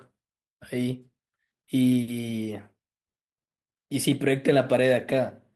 ahí. Y, y, sí, proyecta en la pared de acá.